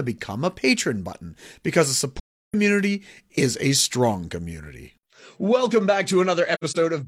Become a Patron button because a supportive community is a strong community. Welcome back to another episode of